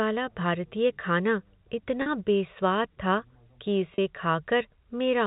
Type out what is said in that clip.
वाला भारतीय खाना इतना बेस्वाद था कि इसे खा कर मेरा